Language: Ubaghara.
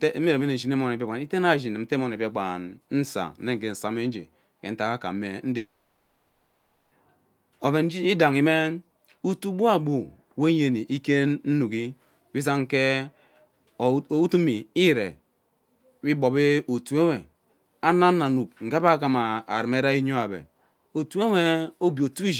eme iremi nshin isaa emon Biakpan usaa une ugee same ngee ge utak ghame nrene oven yidahi mme utuu gboa gbo we nyini ike inuki we izang gee udumi iree we igbori otou nwe ana ono anuk ngee ebe aghame rume rai yoabe oten wre obie otuewe